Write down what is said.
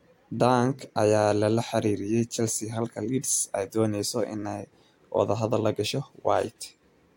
Dunk ayaa lala xiriiriyay Chelsea halka Leeds ay dooneyso inay wadahadal la gasho White.